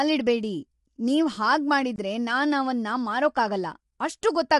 ಕಾಲಿಡ್ಬೇಡಿ! ನೀವ್ ಹಾಗ್ಮಾಡಿದ್ರೆ ನಾನ್‌ ಅವನ್ನ ಮಾರೋಕ್ಕಾಗಲ್ಲ! ಅಷ್ಟೂ